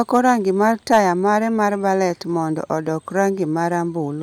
loko rangi mar taya mare mar ballet mondo odok rangi ma rambulu